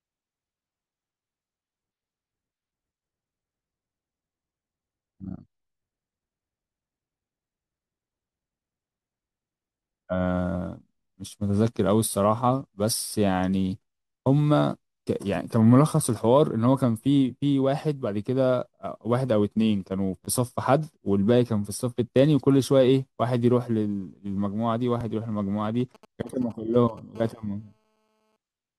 آه مش متذكر أوي الصراحة بس يعني هما ك يعني كان ملخص الحوار إن هو كان في في واحد بعد كده آه، واحد أو اتنين كانوا في صف حد والباقي كان في الصف التاني وكل شوية إيه واحد يروح لل- للمجموعة دي واحد يروح للمجموعة دي لغاية ما كلهم لغاية ما